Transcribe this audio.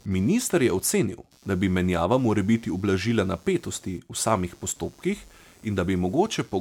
Minister je ocenil, da bi menjava morebiti ublažila napetosti v samih postopkih in da bi mogoče